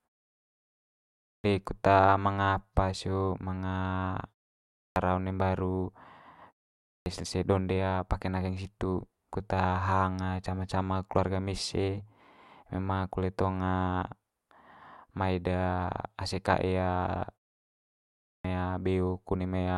donde kut manga apa sio manga acara one mbaru pake's lise donde pake nakeng situ kut hang cama cama keluarga mese eme manga kole tong mai'd de ase kae mai beo ko one mai